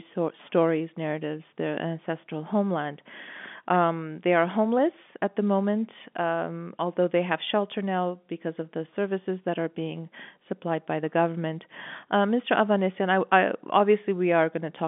so- stories, narratives, their ancestral homeland. Um, they are homeless at the moment, um, although they have shelter now because of the services that are being supplied by the government. Uh, Mr. Avanesyan, I, I, obviously, we are going to talk